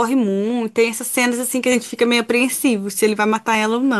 muito, tem essas cenas assim que a gente fica meio apreensivo se ele vai matar ela ou não.